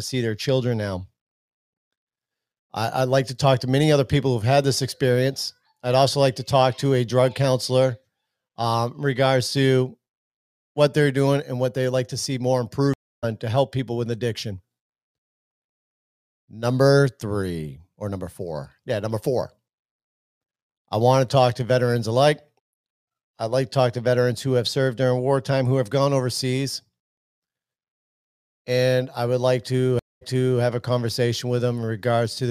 see their children now. I, would like to talk to many other people who've had this experience. I'd also like to talk to a drug counselor um, regards to what they're doing and what they like to see more improved on to help people with addiction. Number three or number four. Yeah, number four. I want to talk to veterans alike. I'd like to talk to veterans who have served during wartime, who have gone overseas, and I would like to have a conversation with him in regards to